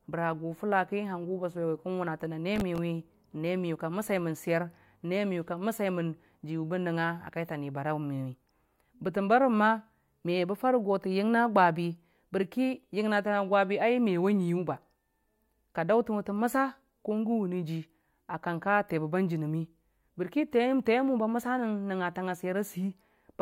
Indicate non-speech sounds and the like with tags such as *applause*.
a gʊ fʊla ki hangu a sʊwe go ne'engu mən fau mo a gʊ fʊla ki hangu a sʊwe go ne'engu ka məsa tən. Swer a hangʊwi ba sʊwe go ne miyʊ ka məsai mən swer nəmiyʊ ka məsaimən ji bən yəgi nəngnga a kaita nibari a miyʊwi, bətəm barəm ma mebə fare go tə yəngna gwabi bərki yəngnatang a gwabi bərki yəngnatang a gwabi me wa nyuiye a dautənwe tə məsa *unintelligible* gən wʊne ji a kanka te bəba jənəmi bərki temu ba məsanən nəngngnatang a swer a sei